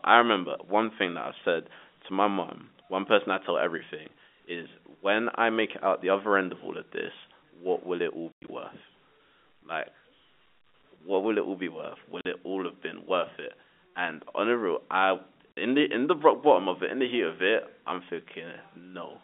i remember one thing that i said to my mom one person i tell everything is when i make out the other end of all of this what will it all be worth like what will it all be worth will it all have been worth it and on a real, I in the in the bottom of it, in the heat of it, I'm thinking no.